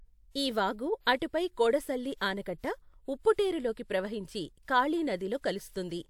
ఈ వాగు అటుపై కోడసళ్లి ఆనకట్ట ఉప్పుటేఱులోకి ప్రవహించి కాళి నదిలో కలుస్తుంది.